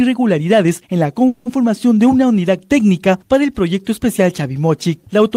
irregularidades en la conformación de una unidad técnica para el proyecto especial Chavimochi. La autoridad